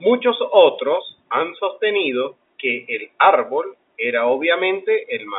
Muchos otros han sostenido que el árbol era obviamente el